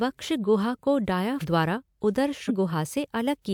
वक्ष गुहा को डायाफ्राम द्वारा उदर गुहा से अलग